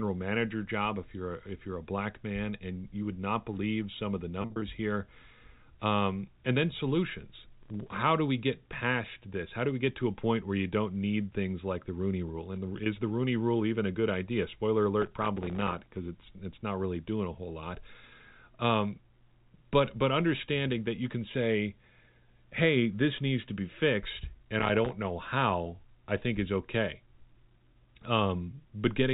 manager job if you're a, if you're a black man, and you would not believe some of the numbers here. Um, and then solutions. How do we get past this? How do we get to a point where you don't need things like the Rooney Rule? And the, is the Rooney Rule even a good idea? Spoiler alert: probably not, because it's it's not really doing a whole lot. Um, but but understanding that you can say, "Hey, this needs to be fixed," and I don't know how, I think is okay. Um, but getting